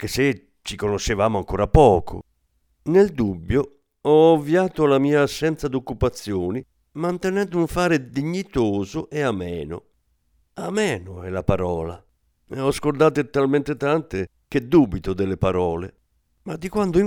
se ci conoscevamo ancora poco. Nel dubbio ho ovviato la mia assenza d'occupazioni mantenendo un fare dignitoso e ameno. Ameno è la parola. Ne ho scordate talmente tante che dubito delle parole, ma di quando in